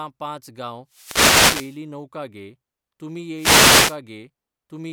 पांच गांव तुमी येयली नौका गे, तुमी येयली नौका गे तुमी